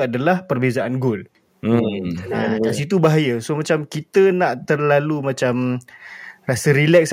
adalah perbezaan gol. Hmm. Ha, kat situ bahaya. So macam kita nak terlalu macam rasa relax